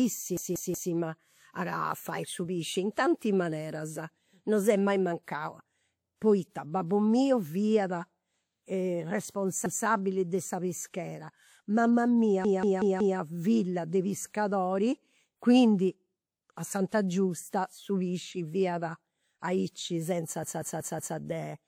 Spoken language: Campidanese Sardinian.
bravissima a fai su pisci in tanti, non s'est mai mancau. Poita babbu miu fiat responsabili de sa pischera, mama mia filla de piscadori, quindi a Santa Giusta su pisci fiat aici, senza de.